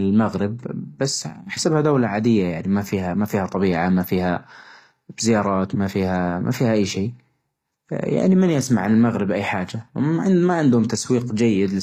اكل نوعين بس من الطعام باقي حياتي كلها اختار المكرونة والدجاج ما راح اختار اي نوع ثاني من اي اكلة لانه كمان وجبة متكاملة فيها نشويات فيها